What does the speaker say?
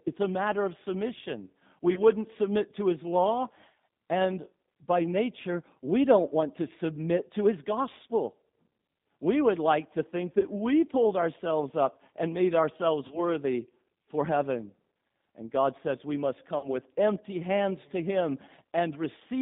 it's a matter of submission. We wouldn't submit to his law, and by nature, we don't want to submit to his gospel. We would like to think that we pulled ourselves up and made ourselves worthy for heaven. And God says we must come with empty hands to Him and receive